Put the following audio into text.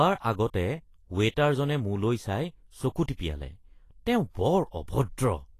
আগতে ৱেটাৰজনে মোলৈ চাই চকু টিপিয়ালে। তেওঁ বৰ অভদ্ৰ।